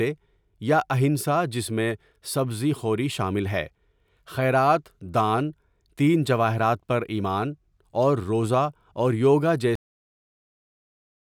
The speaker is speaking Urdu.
یا اہنسا جس میں سبزی خوری شامل ہے، خیرات دان، تین جواہرات پر ایمان، اور روزہ اور یوگا جیسی پر